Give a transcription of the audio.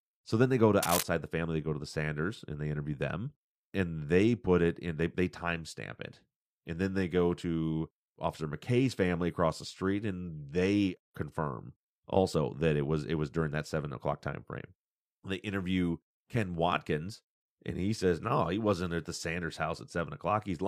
So then they go to outside the family. They go to the Sanders and they interview them, and they put it in. They they timestamp it, and then they go to Officer McKay's family across the street, and they confirm also that it was it was during that seven o'clock time frame. They interview Ken Watkins, and he says, no, he wasn't at the Sanders house at seven o'clock. He's